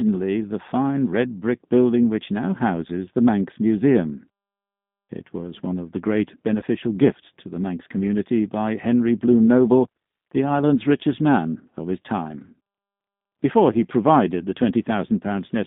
originally the fine red brick building which now houses the Manx Museum. It was one of the great beneficial gifts to the Manx community by Henry Bloom Noble, the island's richest man of his time. Before he provided the £20,000